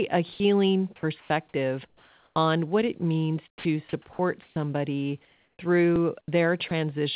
a healing perspective on what it means to support somebody through their transition